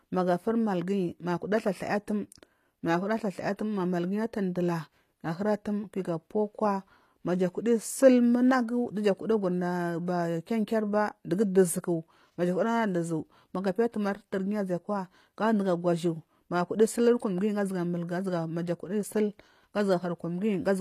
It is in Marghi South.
magu ahuri umalu guyi magu kura athathaya atam magu kura athathaya atum dugu kura atundula imulyiyi maja kura sil ba kiya kiyarba dugu duzuku maja kura na duzu ga piya tumator giyi aukwa gunda ga gushu grada ga gusthu gu zuwa duda maju kuba isil ga zuwa piya